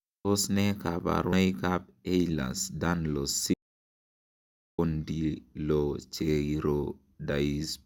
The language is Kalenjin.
Tos nee koborunoikab Ehlers Danlos spondylocheirodysplastic